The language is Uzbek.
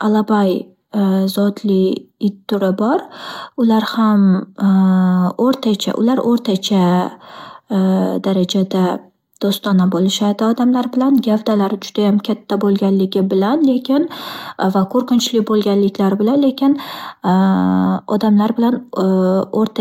Alabay zotli it turi bor. Ular ham o'rtacha ular o'rtacha darajada do'stona bo'lishadi odamlar bilan. Gavdalari judayam katta bo'lganligi bilan, lekin va qo'rqinchli bo'lganliklari bilan lekin odamlar bilan o'rtacha